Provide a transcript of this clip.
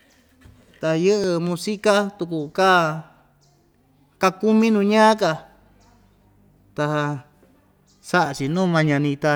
ta yɨ'ɨ musica tuku kaa ka kumi nu ñaa‑ka ta sa'a‑chi nuu mañanita